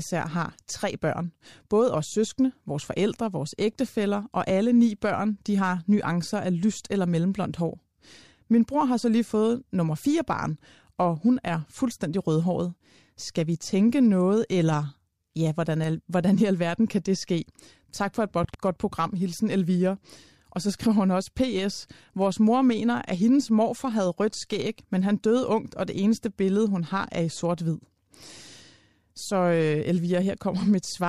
især har tre børn. Både os søskende, vores forældre, vores ægtefæller og alle ni børn, de har nuancer af lyst eller mellemblondt hår. Min bror har så lige fået nummer fire barn, og hun er fuldstændig rødhåret. Skal vi tænke noget, eller ja, hvordan, al, hvordan i alverden kan det ske? Tak for et godt, godt program. Hilsen Elvira. Og så skriver hun også, PS, vores mor mener, at hendes morfar havde rødt skæg, men han døde ungt, og det eneste billede, hun har, er i sort-hvid. Så øh, Elvira, her kommer mit